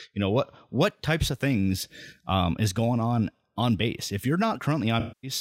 you know what what types of things um, is going on on base. If you're not currently on base,